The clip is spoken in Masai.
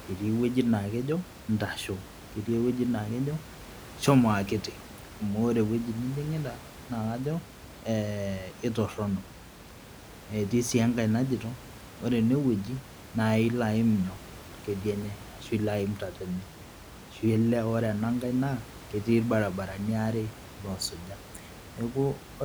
ketii ewojii naa kejoo shomo akitii amu oree ewoji nijing'ita naa kajo ketoronok etii sii enkae najito ore enewoji naa ilo aiim nyoo ,kedianye ashuu ilo aiim tatene ashu ilo oree ene nkae wojii na ketii ilbarabarabi aare loosuja , neeku